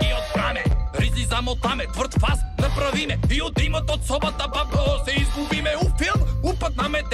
ги отбраме Ризи замотаме, твърд фаз направиме И от димът от собата бабо се изгубиме У филм на